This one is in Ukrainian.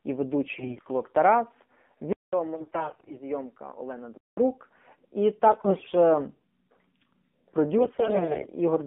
і ведучий Клок Тарас, відеомонтаж і зйомка Олена Дмитрук, і також е, продюсер е, Ігор